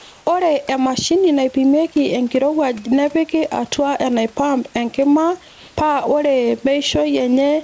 Ore emashini naipimieki enkirowuaj nepiki atua enaipaamp enkima paa ore meishoi enye